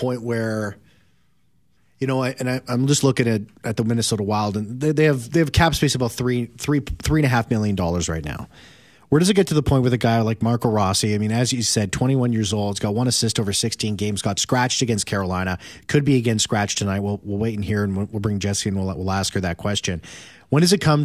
point where? You know, I, and I, am just looking at, at the Minnesota Wild, and they, they have they have cap space about three three three and a half million dollars right now where does it get to the point with a guy like Marco Rossi? I mean, as you said, 21 years old, he's got one assist over 16 games, got scratched against Carolina, could be again scratched tonight. We'll, we'll wait and hear, and we'll, we'll bring Jessi and we'll, we'll ask her that question. When does it come